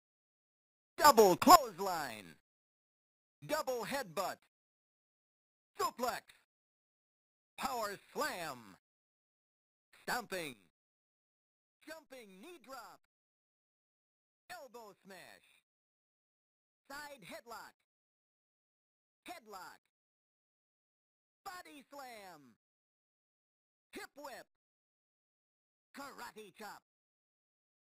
Double clothesline. Double headbutt. Suplex. Power slam. Stomping. Jumping knee drop. Elbow smash. Side headlock. Headlock. Body slam. Hip whip. Karate chop.